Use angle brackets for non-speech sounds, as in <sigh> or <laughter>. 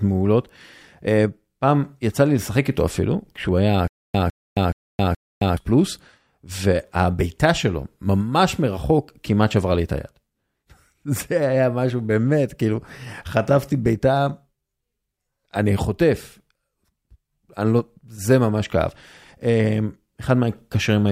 מעולות. אה, פעם יצא לי לשחק איתו אפילו, כשהוא היה פלוס. והבעיטה שלו, ממש מרחוק, כמעט שברה לי את היד. <laughs> זה היה משהו באמת, כאילו, חטפתי בעיטה, אני חוטף, אני לא, זה ממש כאב. אה, אחד מהקשרים